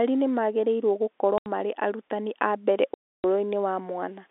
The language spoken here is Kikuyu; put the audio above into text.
nĩ maĩrĩkĩragwo gũkorwo marĩ arutani a mbere ũtũũro-inĩ wa mwana.